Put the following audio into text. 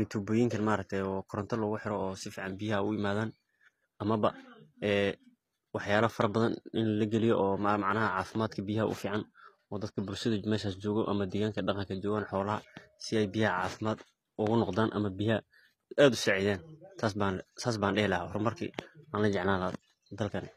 tuboyinkan maaragte oo koronto luguxiro oo sifican biyaha ogaimadan, ama ba ee waxyaba fara bathan in lagaliyo oo micnaha cafimadka biyaha ufican oo dadka bulshada meshas jogo ama deganka daqanka jogan xolaha si ay biyaha cafimad ugu noqdan ama biyaha ad usacideyan. Sas ban dihi lahaa hormarki an la jeclan laha dalkan.